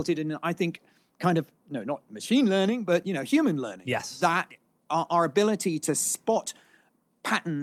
in, I think, kind of no, not machine learning, but you know, human learning. Yes, that our, our ability to spot patterns